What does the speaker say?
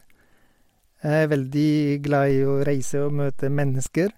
Jeg er veldig glad i å reise og møte mennesker.